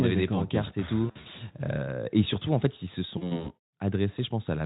ils avaient des pancartes et tout. et surtout, en fait, ils se sont adressés, je pense, à la